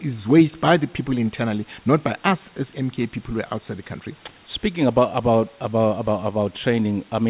is waged by the people internally, not by us as MK people who are outside the country. Speaking about, about, about, about, about training, I